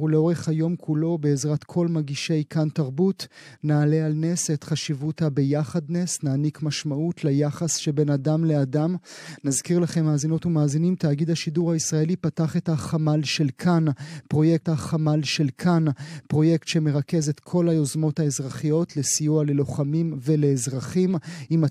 ולאורך היום כולו, בעזרת כל מגישי כאן תרבות, נעלה על נס את חשיבות הביחדנס, נעניק משמעות ליחס שבין אדם לאדם. נזכיר לכם, מאזינות ומאזינים, תאגיד השידור הישראלי פתח את החמ"ל של כאן, פרויקט שמרכז את כל היוזמות האזרחיות לסיוע ללוחמים ולאזרחים. אם